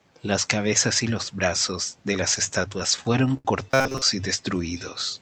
Las cabezas y los brazos de las estatuas fueron cortados y destruidos.